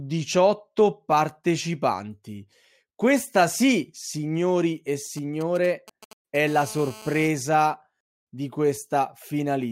18 partecipanti. Questa sì, signori e signore, è la sorpresa di questa finalissima.